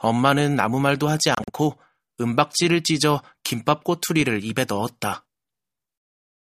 엄마는 아무 말도 하지 않고 은박지를 찢어 김밥 꼬투리를 입에 넣었다.